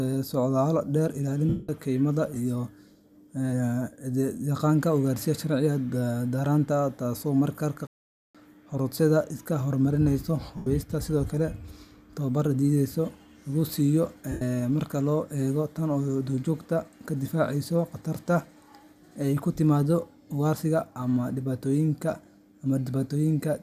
socmada dheer iyo daqanka ugaryasha taaso marka iska hormarineysoh sethokali towbara detheysoh marka lo eegoh durjogtah kadifaceysoh duurjokta qatartan ee ay kuyimadoh u garsika amah dibatoyinga amah